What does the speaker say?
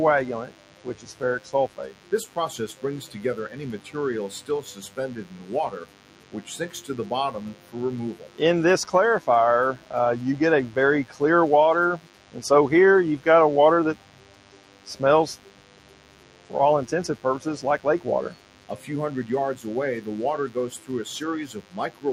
coagulant, which is ferric sulfate. This process brings together any material still suspended in water which sinks to the bottom for removal. In this clarifier, uh, you get a very clear water. And so here you've got a water that smells, for all intensive purposes, like lake water. A few hundred yards away, the water goes through a series of